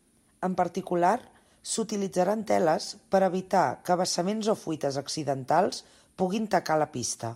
En particular, s'utilitzaran teles per evitar que vessaments o fuites accidentals puguin tacar la pista.